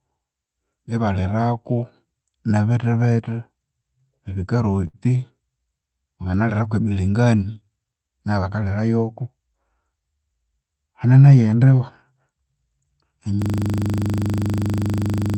ibalhiraku nebithi bithi, ebicarrot, wanginaliraku e bilinganyi, nayu bakalhira yoko. Hane neyindi enyama